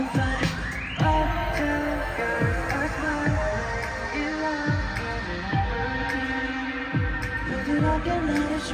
I can't